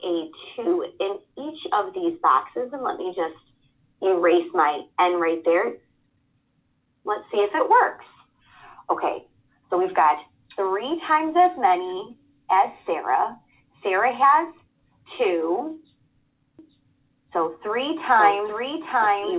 a 2 in each of these boxes, and let me just erase my n right there, let's see if it works. Okay, so we've got three times as many as Sarah. Sarah has 2. So 3 times, let's erase